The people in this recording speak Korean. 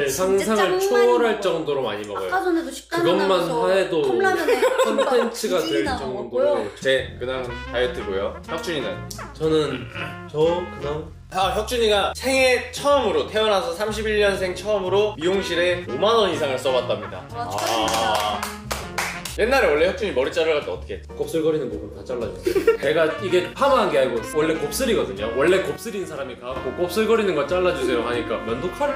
상상을 초월할 먹어요. 정도로 많이 먹어요. 아까 전에도 식단 그것만 하면서 컵라면에 콘텐츠가 될 정도로 제 그냥 다이어트고요. 혁준이는 저는 저 그냥 아, 혁준이가 생애 처음으로 태어나서 31년생 처음으로 미용실에 5만 원 이상을 써봤답니다. 와 축하드립니다. 아. 옛날에 원래 혁준이 머리 자르갈 때 어떻게 했지? 곱슬거리는 부분 다 잘라줬어요 내가 이게 파마한 게 아니고 원래 곱슬이거든요 원래 곱슬인 사람이 가갖고 곱슬거리는 거 잘라주세요 하니까 면도 칼로